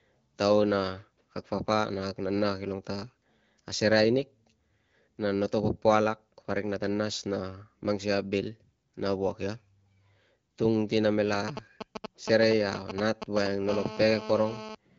taun a kag papa na kag nana kilong ta asereai nig, na noto popo alak parik nata nas na mang sikei na bil na wuak ia tung ti namela serei a nat voiang, voiang nolo pege korong,